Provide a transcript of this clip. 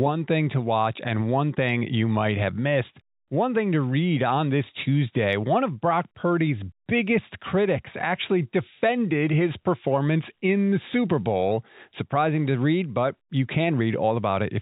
one thing to watch, and one thing you might have missed. One thing to read on this Tuesday one of Brock Purdy's biggest critics actually defended his performance in the Super Bowl. Surprising to read, but you can read all about it if